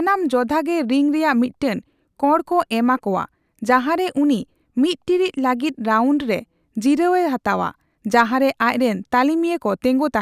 ᱥᱟᱱᱟᱢ ᱡᱚᱫᱷᱟ ᱜᱮ ᱨᱤᱝ ᱨᱮᱭᱟᱜ ᱢᱤᱫᱴᱟᱝ ᱠᱚᱬ ᱠᱚ ᱮᱢᱟ ᱠᱚᱣᱟ ᱡᱟᱦᱟᱸ ᱨᱮ ᱩᱱᱤ ᱢᱤᱛ ᱴᱤᱲᱤᱡ ᱞᱟᱹᱜᱤᱫ ᱨᱟᱣᱩᱱᱰ ᱨᱮ ᱡᱤᱨᱟᱹᱣᱮ ᱦᱟᱛᱟᱣᱟ, ᱡᱟᱦᱟᱸ ᱨᱮ ᱟᱡᱨᱮᱱ ᱛᱟᱹᱞᱤᱢᱤᱭᱟᱹ ᱠᱚ ᱛᱮᱸᱜᱳ